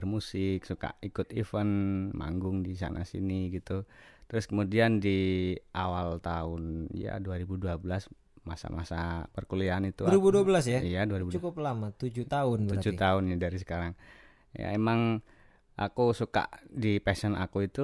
bermusik, suka ikut event, manggung di sana sini gitu Terus kemudian di awal tahun ya 2012 masa-masa perkuliahan itu 2012 aku, ya? Iya, 2012. Cukup lama, 7 tahun 7 berarti. tahun ya dari sekarang. Ya emang aku suka di passion aku